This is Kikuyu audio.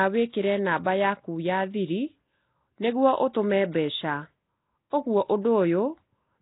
wĩkĩre namba yaku ya thiri nĩgwo ũtũme mbeca, ũgwo ũndũ ũyũ